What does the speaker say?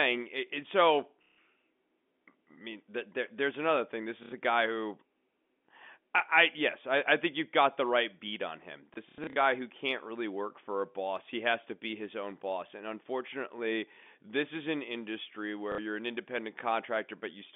saying. It, it so I mean, th- th- there's another thing. This a guy who I, I, yes, I, I think you've got the right beat on him. This is a guy who can't really work for a boss. He has to be his own boss. And unfortunately, this is an industry where you're an independent contractor, but you still